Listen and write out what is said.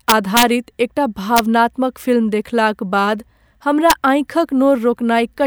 आधारित एकटा भावनात्मक फिल्म देखलाक बाद हमरा आँखि क नोर रोकनाई